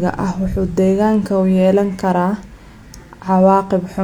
ahi wuxuu deegaanka u yeelan karaa cawaaqib